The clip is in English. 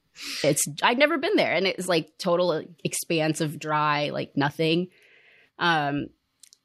it's I'd never been there and it's like total expanse of dry, like nothing. Um